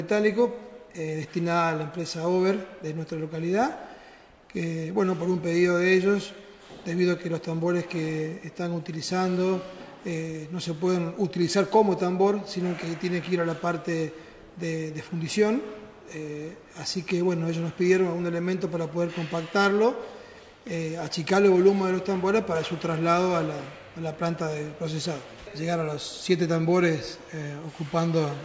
metálicos eh, destinada a la empresa Over de nuestra localidad, que bueno, por un pedido de ellos, debido a que los tambores que están utilizando eh, no se pueden utilizar como tambor, sino que tiene que ir a la parte de, fundición. Eh, así que bueno, ellos nos pidieron un elemento para poder compactarlo, eh, achicar el volumen de los tambores para su traslado a la, planta de procesado. Llegar a los siete tambores ocupando